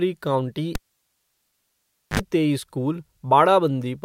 county, तेईस school बाड़ाबंदी